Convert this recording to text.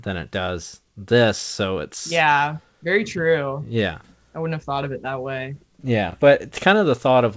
than it does this. So it's yeah, very true. Yeah, I wouldn't have thought of it that way. Yeah, but it's kind of the thought of